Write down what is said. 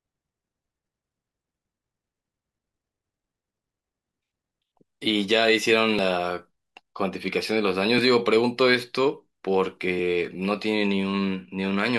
Y ya hicieron la cuantificación de los daños. Digo, pregunto esto porque no tiene ni un, ni un año